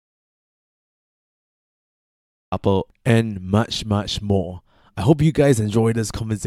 talents, couple, and much, much more. I hope you guys enjoyed this